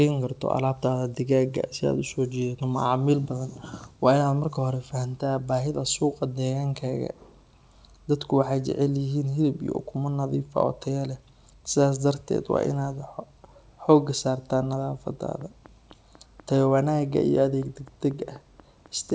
geyn karto alaabta digaaga si aad u soo jiidato macaamiil badan, waa inaad marka hore fahantaa baahida suuqa deegaankaaga. Dadku waxay jecel yihiin hilib iyo ukumo nadiif ah oo tayo leh. Sidaas darteed, waa inaad xoogga saartaa nadaafadda, tayo wanaagga, iyo adeeg degdeg ah. Isticmaal